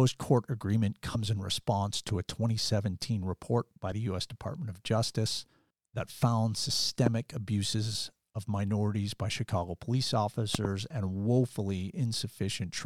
court agreement comes in response to a 2017 report by the U.S. Department of Justice that found systemic abuses of minorities by Chicago police officers and woefully insufficient